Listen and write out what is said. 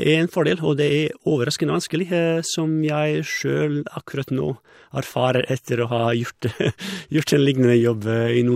det er en fordel, og det er overraskende vanskelig, som jeg sjøl akkurat nå erfarer etter å ha gjort gjort en lignende jobb i